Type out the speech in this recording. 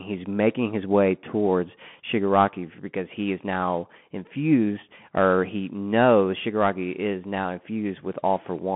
He's making his way towards Shigaraki because he is now infused, or he knows Shigaraki is now infused with All for